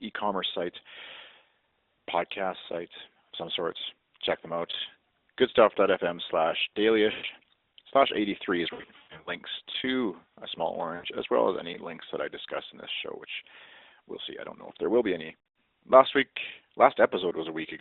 e commerce site, podcast site of some sort, check them out. Goodstuff.fm slash dailyish slash 83 is where you can find links to a small orange as well as any links that I discuss in this show, which we'll see. I don't know if there will be any last week, last episode was a week